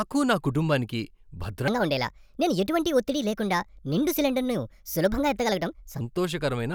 నాకు, నా కుటుంబానికి భద్రంగా ఉండేలా నేను ఎటువంటి ఒత్తిడి లేకుండా నిండు సిలిండర్ను సులభంగా ఎత్తగలగడం సంతోషకరమైన